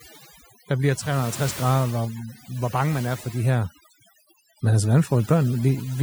der bliver 350 grader, hvor, hvor bange man er for de her. Men altså, hvordan får vi børn? Vi, vi